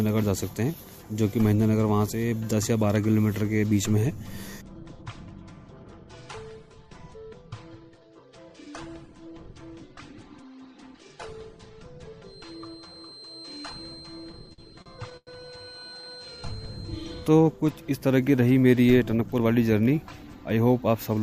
नगर जा सकते हैं जो कि महेंद्र नगर वहाँ से 10 या 12 किलोमीटर के बीच में है दोस्तों कुछ इस तरह की रही मेरी ये टनकपुर वाली जर्नी आई होप आप सब